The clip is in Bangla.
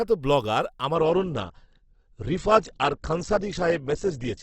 ব্লগার আমার অরণ্যা, ঋফাজ আর খানসাদী সাহেব মেসেজ দিয়েছেন